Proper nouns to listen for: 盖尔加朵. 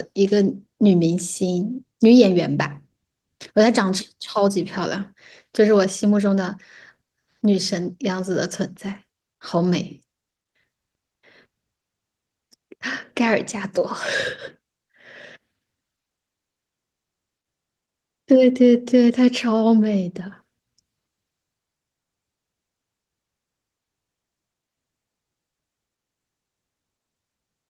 一个女明星、女演员吧，我觉得她长得超超级漂亮，就是我心目中的女神样子的存在，好美，盖尔加朵。对对对，她超美的。